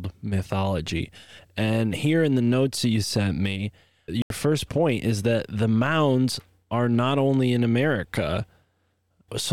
mythology. And here in the notes that you sent me, your first point is that the mounds are not only in America.